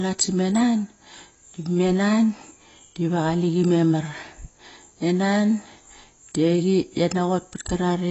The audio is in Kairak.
gialat same nan? Me nan diva qaliqi memar. Me nan di eiqi yat naqot pat karare.